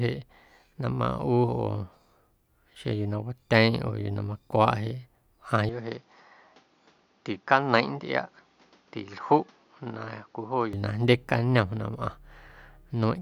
jeꞌ na mꞌaaⁿꞌ ꞌu oo xeⁿ yuu na watyeⁿꞌ oo yuu na macwaꞌ jeꞌ mꞌaaⁿyoꞌ jeꞌ ticaneiⁿꞌ nntꞌiaꞌ, tiljuꞌ na cwii joo yuu na jndye cañom na mꞌaⁿ nueⁿꞌ